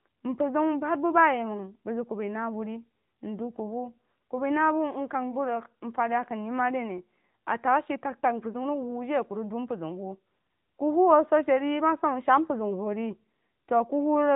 Mpəri zeun ban bu ba ye məng bəng zak ku bəi na bu ri mdu ku bu ku bəi na bu rig nfan yakunu yi ma de aní afat ashi tag mpər zean rig wu jii a ku rig du mpən zeun bu ku wu shu she re ama sam məng shaa mpər zeun huu ri to ku huu